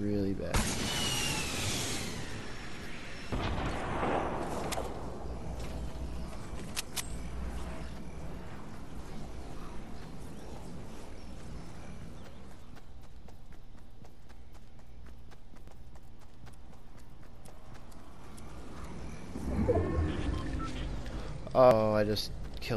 really bad. Oh, I just killed